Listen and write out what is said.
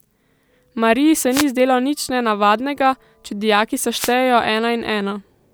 Mariji se ni zdelo nič nenavadnega, če dijaki seštejejo ena in ena.